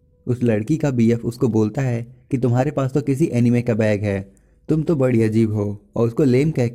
उस लड़की का बीएफ उसको बोलता है कि तुम्हारे पास तो किसी एनिमे का बैग है तुम तो बड़ी अजीब हो और उसको लेम कह